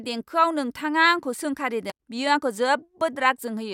देंखोआव नोंथाङा आंखौ सोंखारिदों, बियो आंखौ जोबोद राग जोंहोयो।